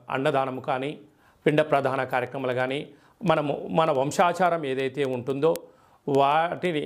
అన్నదానము కానీ పిండ ప్రధాన కార్యక్రమాలు కానీ మనము మన వంశాచారం ఏదైతే ఉంటుందో వాటిని